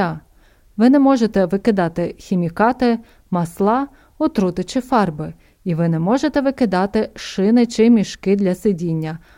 Ви не можете викидати хімікати, масла, отрути чи фарби, і ви не можете викидати шини чи мішки для сидіння